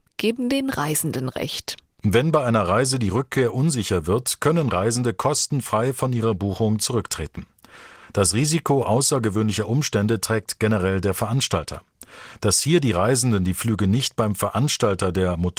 geben den Reisenden Recht. Wenn bei einer Reise die Rückkehr unsicher wird, können Reisende kostenfrei von ihrer Buchung zurücktreten. Das Risiko außergewöhnlicher Umstände trägt generell der Veranstalter. Dass hier die Reisenden die Flüge nicht beim Veranstalter der